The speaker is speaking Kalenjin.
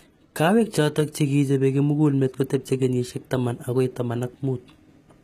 Kaweek chotok kichepe kimugulmet kotebche kenyisyiek taman akoi taman ak muut